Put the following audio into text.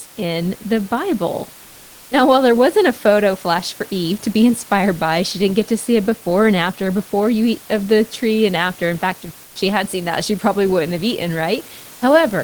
in the Bible. Now, while there wasn't a photo flash for Eve to be inspired by, she didn't get to see a before and after, before you eat of the tree and after. In fact, if she had seen that, she probably wouldn't have eaten, right? However,